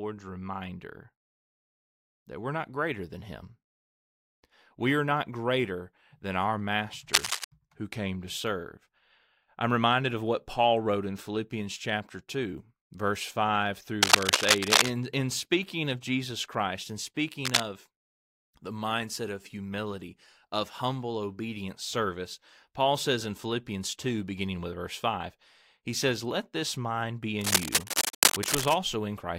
Lord's reminder that we're not greater than him we are not greater than our Master who came to serve. I'm reminded of what Paul wrote in Philippians chapter 2, verse 5 through verse 8. In, in speaking of Jesus Christ and speaking of the mindset of humility, of humble obedient service, Paul says in Philippians 2, beginning with verse 5, he says, Let this mind be in you, which was also in Christ